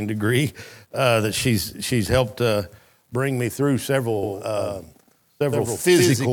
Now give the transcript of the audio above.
degree uh, that she's she's helped uh, bring me through several uh, several physical